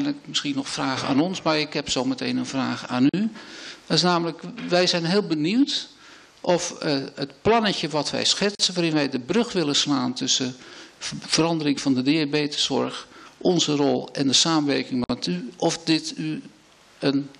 misschien nog vragen aan ons, maar ik heb zometeen een vraag aan u. Dat is namelijk, wij zijn heel benieuwd of eh, het plannetje wat wij schetsen, waarin wij de brug willen slaan tussen verandering van de diabeteszorg, onze rol en de samenwerking met u, of dit u een